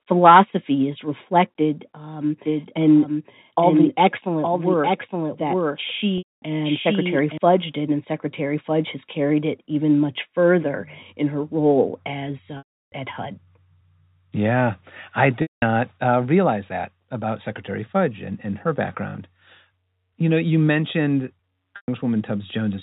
philosophy is reflected and um, all the excellent work that she and Secretary Fudge did, and Secretary Fudge has carried it even much further mm. in her role as at HUD. Yeah, I did not uh, realize that about Secretary Fudge and, and her background. You know, you mentioned Congresswoman Tubbs Jones's